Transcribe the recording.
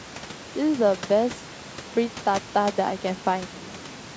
this is the best Fritada that I can find